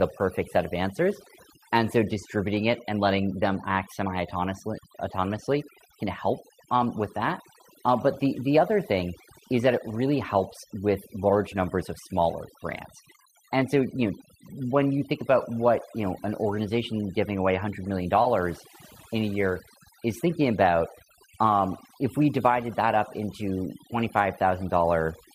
the perfect set of answers. And so distributing it and letting them act semi autonomously can help um, with that. Uh, but the, the other thing is that it really helps with large numbers of smaller grants. And so, you know, when you think about what, you know, an organization giving away $100 million in a year is thinking about, um, if we divided that up into $25,000